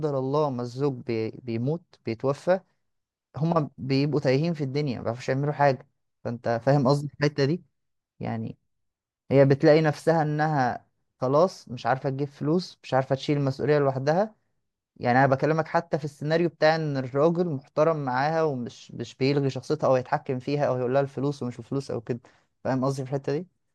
الله ما الزوج بي- بيموت بيتوفى هما بيبقوا تايهين في الدنيا ما بيعرفوش يعملوا حاجة فانت فاهم قصدي في الحتة دي يعني هي بتلاقي نفسها انها خلاص مش عارفة تجيب فلوس مش عارفة تشيل المسؤولية لوحدها يعني انا بكلمك حتى في السيناريو بتاع ان الراجل محترم معاها ومش مش بيلغي شخصيتها او يتحكم فيها او يقول لها الفلوس ومش الفلوس او كده فاهم قصدي في الحتة دي